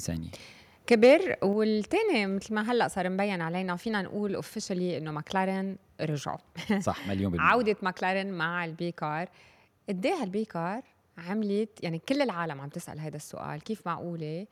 ثانيه كبر والتاني مثل ما هلا صار مبين علينا فينا نقول اوفيشلي انه ماكلارين رجعوا صح مليون بالمية عودة ماكلارين مع البيكار قد ايه هالبيكار عملت يعني كل العالم عم تسال هذا السؤال كيف معقوله